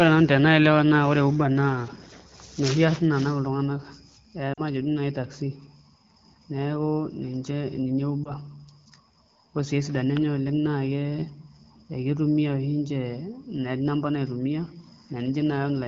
Ore nanu tenaelewa naa ore uber naa inoshu arin naanap iltungana ee matejo nI taksi neeku ninche ninye uber ore sii esidano enye oleng naa eke ekeitumiya oshi inche etii inamba naitumiya naa enijing nai online